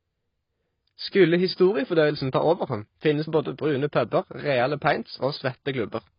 Skulle historiefordøyelsen ta overhånd, finnes både brune puber, reale pints og svette klubber.